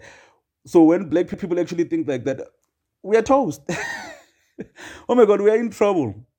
So when black people actually think like that, we are toast. oh my God, we are in trouble.